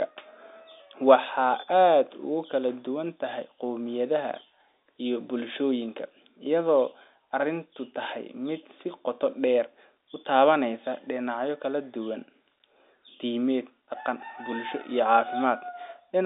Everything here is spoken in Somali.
waxay aad ugu kala duwan tahay qowmiyadaha iyo bulshooyinka, iyadoo arrintu tahay mid si qoto dheer u taabanaysa dhinacyo kala duwan: diimeed, dhaqan, bulsho, iyo caafimaad.